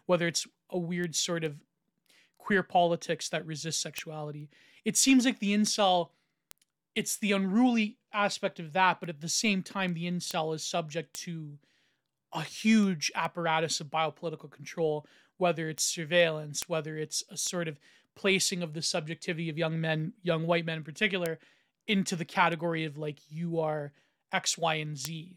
whether it's a weird sort of queer politics that resists sexuality. It seems like the incel it's the unruly aspect of that, but at the same time, the incel is subject to a huge apparatus of biopolitical control, whether it's surveillance, whether it's a sort of placing of the subjectivity of young men, young white men in particular, into the category of like you are X, Y, and Z.